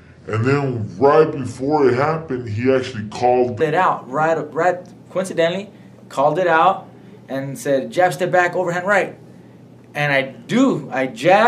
And then right before it happened, he actually called it out right right coincidentally called it out and said, jab, step back, overhand right. And I do. I jab,